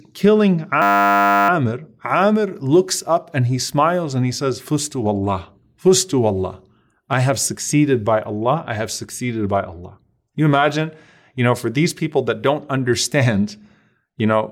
killing Amir, Amir looks up and he smiles and he says, Fustu Allah, Fustu Allah. I have succeeded by Allah, I have succeeded by Allah. You imagine, you know, for these people that don't understand, you know,